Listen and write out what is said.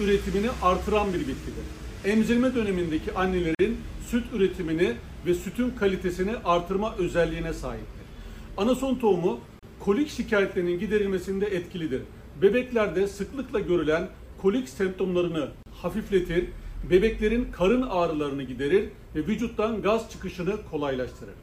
üretimini artıran bir bitkidir emzirme dönemindeki annelerin süt üretimini ve sütün kalitesini artırma özelliğine sahiptir. Anason tohumu kolik şikayetlerinin giderilmesinde etkilidir. Bebeklerde sıklıkla görülen kolik semptomlarını hafifletir, bebeklerin karın ağrılarını giderir ve vücuttan gaz çıkışını kolaylaştırır.